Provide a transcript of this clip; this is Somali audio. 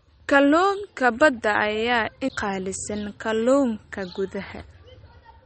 Kalluunka badda ayaa qaalisan kalluunka gudaha.